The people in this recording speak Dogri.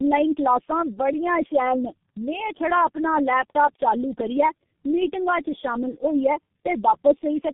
ऑनलाइन क्लासां बड़ियां शैल न। में छड़ा अपना लैपटाप चालू करियै, मीटिंगा च शामल होइयै ते बापस सेई